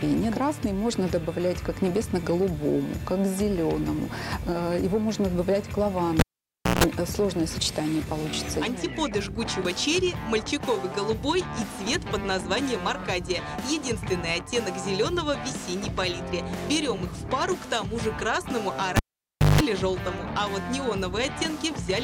Красный можно добавлять как небесно-голубому, как зеленому. Э, его можно добавлять к лавандовому. э, сложное сочетание получится. Антиподы жгучего черри, мальчиковый голубой и цвет под названием Аркадия. Единственный оттенок зеленого в весенней палитре. Берем их в пару к тому же красному, оранжевому или желтому. А вот неоновые оттенки взяли